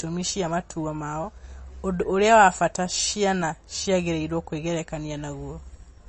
itũmi cia matua mao, ũndũ ũrĩa wa bata ciana ciagĩrĩirũo kwĩgerekania naguo.